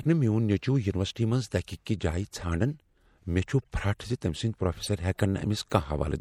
نہٕ میٛون نیٚچو ینیورسٹی منٛز تحقیقی جایہ ژھانٛڑان، مےٚ چُھ فرٚٹھ زِ تٔمۍ سنٛدۍ پروفیسر ہٮ۪کن نہٕ أمِس کانٛہہ حوالہٕ